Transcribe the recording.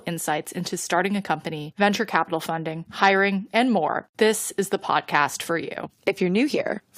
insights into starting a company, venture capital funding, hiring, and more, this is the podcast for you. If you're new here,